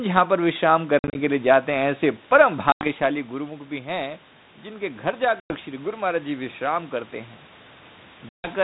जहाँ पर विश्राम करने के लिए जाते हैं ऐसे परम भाग्यशाली गुरुमुख भी हैं जिनके घर जाकर श्री गुरु महाराज जी विश्राम करते हैं जाकर